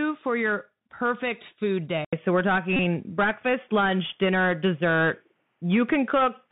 for your perfect food day. So we're talking breakfast, lunch, dinner, dessert. You can cook.